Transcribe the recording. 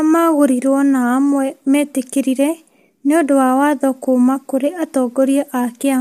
magũrirwo na amwe mĩtĩkĩrĩre nĩ ũndũ wa watho kuuma kũrĩ atongoria a kĩama.